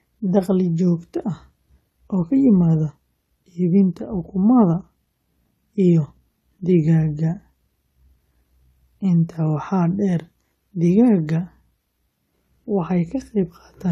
dakhli joogto ah oo ka yimaada iibinta ukumaha iyo digaaga. Intaa waxaa dheer, digaaga waxay ka qayb qaataan